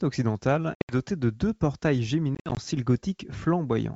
occidentale est dotée de deux portails géminés en style gothique flamboyant.